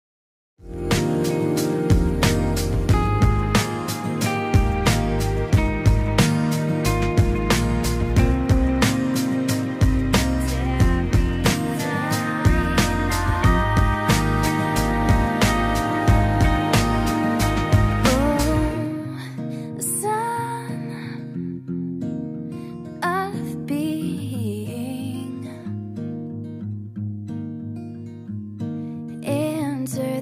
winter